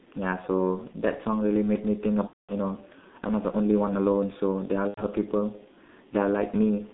ya so that song really made me think about you know I'm not the only one alone so there are of people that are like me